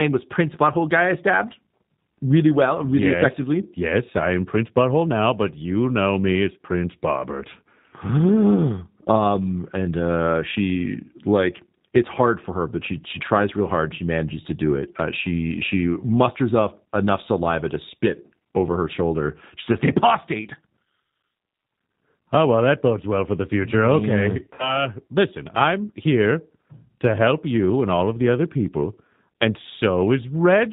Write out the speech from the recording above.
name was Prince Butthole guy I stabbed really well, really yes. effectively." Yes, I am Prince Butthole now, but you know me; it's Prince Bobbert. um, and uh, she like it's hard for her, but she she tries real hard. She manages to do it. Uh, she she musters up enough saliva to spit over her shoulder. She says, "The apostate." Oh, well, that bodes well for the future. Okay. listen, I'm here to help you and all of the other people. And so is